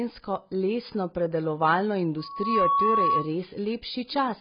slovensko lesnopredelovalno industrijo torej res lepši časi?